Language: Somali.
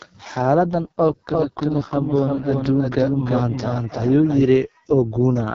Hadalladan oo kale kuma habboona adduunka maanta'', ayuu yiri Oguna.